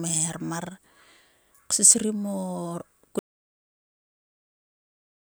kmeharom mar. Ksisrim kun